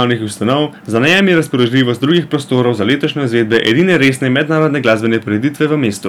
javnih ustanov za najem in razpoložljivost drugih prostorov za letošnjo izvedbo edine resne mednarodne glasbene prireditve v mestu.